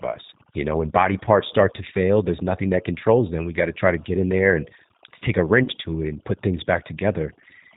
us. You know, when body parts start to fail, there's nothing that controls them. We got to try to get in there and take a wrench to it and put things back together.